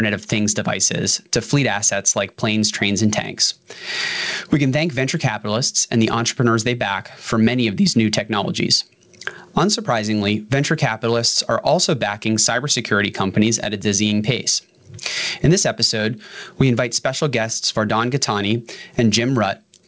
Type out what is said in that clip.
of Things devices to fleet assets like planes, trains, and tanks. We can thank venture capitalists and the entrepreneurs they back for many of these new technologies. Unsurprisingly, venture capitalists are also backing cybersecurity companies at a dizzying pace. In this episode, we invite special guests Vardan Gattani and Jim Rutt